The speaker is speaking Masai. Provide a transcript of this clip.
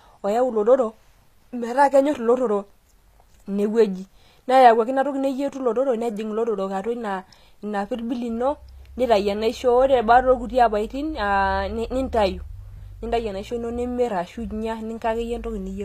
oyau ilotorok metaa kenyor ilotorok ine wueji, neyau ake inatoki neyietu ilotorok, ore baa da oo nkuti olong'iashu ilpaitin nitayu ilotorok eniaisho, nintayu amir ashu inyia.